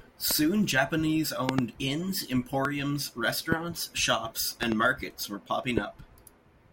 Soon Japanese-owned inns, emporiums, restaurants, shops, and markets were popping up.